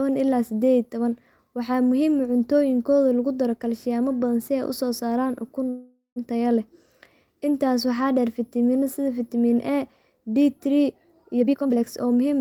ilaa 16–18%, waxaana muhiim ah in cuntooyinkooda lagu daro kaalshiyam badan si ay u soo saaraan ukun tayo leh. Intaas waxaa dheer, fiitamiino sida Vitamin A, D3, E iyo B-complex waa muhiim